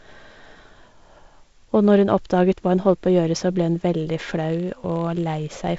Og når hun oppdaget hva hun holdt på å gjøre, så ble hun veldig flau og lei seg